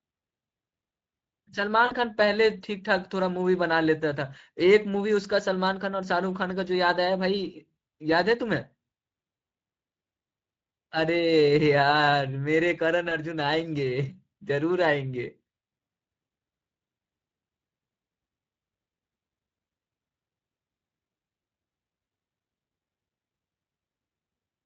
सलमान खान पहले ठीक ठाक थोड़ा मूवी बना लेता था एक मूवी उसका सलमान खान और शाहरुख खान का जो याद आया भाई याद है तुम्हें अरे यार मेरे करण अर्जुन आएंगे जरूर आएंगे